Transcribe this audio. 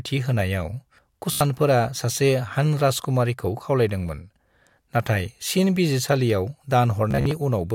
होनायाव, कुषाणफोरा सासे हान राजकुमारीखौ खावलायदोंमोन, नाथाय चीन बिजिरसालिआव दान हरनायनि उनावबो